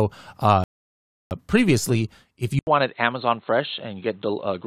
uh, previously, if you wanted Amazon Fresh and you get del- uh,